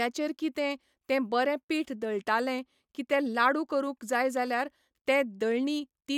जात्याचेर कितें, तें बरें पीठ दळटाले, की ते लाडू करूंक जाय जाल्यार, ते दळणी ती